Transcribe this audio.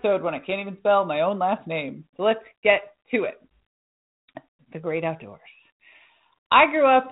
episode when I can't even spell my own last name. So let's get to it. The great outdoors. I grew up